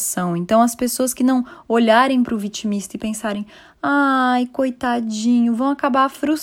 Então, as pessoas que não olharem para o vitimista e pensarem, ai, coitadinho, vão acabar